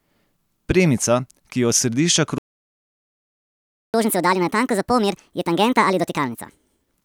Premica, ki je od središča krožnice oddaljena natanko za polmer, je tangenta ali dotikalnica.